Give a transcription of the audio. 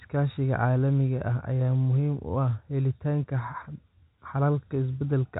Iskaashiga caalamiga ah ayaa muhiim u ah helitaanka xalalka isbedelka